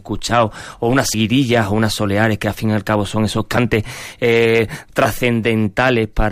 escuchado, o unas seguirillas o unas soleares, que al fin y al cabo son esos cantes eh, trascendentales para